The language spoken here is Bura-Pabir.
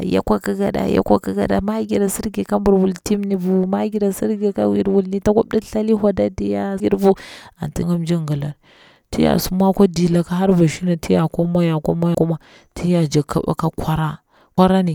yakwa ƙikaɗa yakwa kikaɗa magirai sir jir ka mbur wul tim ni bu, magirai sir gir kagil wulni ta kwa ɗi thali wahda diya. gir bu, anti nshanga mji gilari. Tiyasi mwa kwa dilaka har ba shina ya kwa mwa ya kwa mwa ya kwa mwa. tin ya ja kiɓa ka kwara, kwara ni